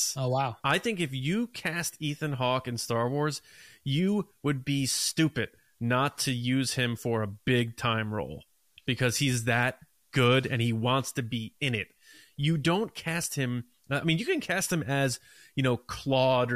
Oh wow. I think if you cast Ethan Hawke in Star Wars, you would be stupid not to use him for a big time role because he's that good and he wants to be in it. You don't cast him I mean, you can cast him as, you know, Claude or